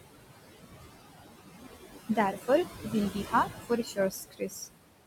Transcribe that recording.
Derfor vil de ha forkjørskryss.